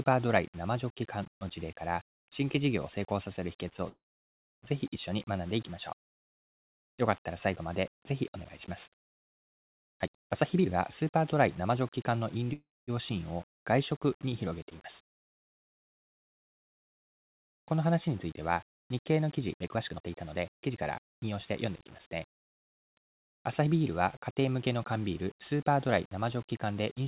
ーパードライ生ジョッキ缶の事例から、新規事業を成功させる秘訣をぜひ一緒に学んでいきましょう。よかったら最後までぜひお願いします。はい。アサヒビールがスーパードライ生ジョッキ缶の飲料シーンを外食に広げています。この話については日経の記事で詳しく載っていたので記事から引用して読んでいきますね。アサヒビールは家庭向けの缶ビールスーパードライ生ジョッキ缶で飲